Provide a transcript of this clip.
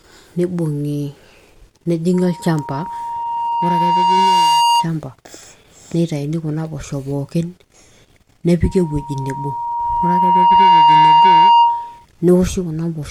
nibung'i nejing'i olchamba ore ake peejing'i ele shamba neitaini kuna poosho pookin nepiki ewueji nebo ore ake peepiki ewueji nebo neoshi kuna poosho